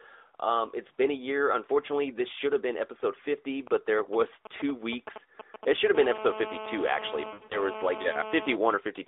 Um, it's been a year. Unfortunately, this should have been episode 50, but there was two weeks. It should have been episode 52 actually, but there was like yeah. 51 or 52.